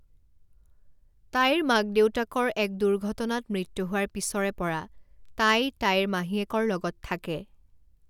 তাইৰ মাক দেউতাকৰ এক দুৰ্ঘটনাত মৃত্যু হোৱাৰ পিছৰে পৰা তাই তাইৰ মাহীয়েকৰ লগত থাকে।